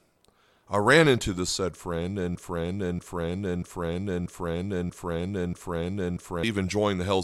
I ran into this said friend, and even joined the Hells